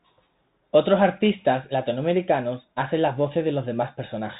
Otros artistas latinoamericanos hacen las voces de los demás personajes.